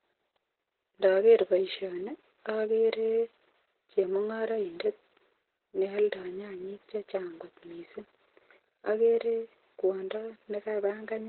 Nager baishoni agere chemungaraindet neyoldol nyanyik chechang kot mising agere kwondo nekabangannyanyik